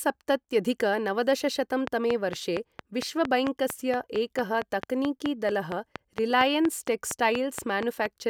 पञ्चसप्तत्यधिक नवदशशतं तमे वर्षे विश्वबैङ्कस्य एकः तकनीकीदलः 'रिलायन्स टेक्सटाइल्स्' मैन्युफैक्चरिंग्